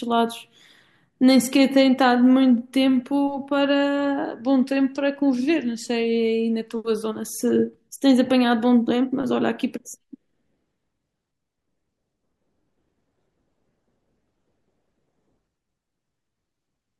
lados, nem sequer tenho estado muito tempo para bom tempo para conviver. Não sei aí na tua zona se, se tens apanhado bom tempo, mas olha aqui para